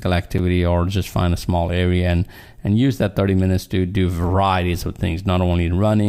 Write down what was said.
activity or just find a small area and and use that 30 minutes to do varieties of things. Not only running,